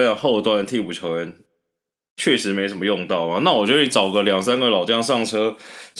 非常后端的替补球员。确实没什么用到嘛？那我觉得你找个两三个老将上车，